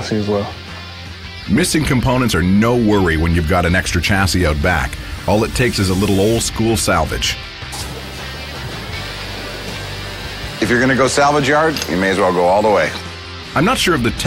as well. Missing components are no worry when you've got an extra chassis out back. All it takes is a little old school salvage. If you're going to go salvage yard, you may as well go all the way. I'm not sure of the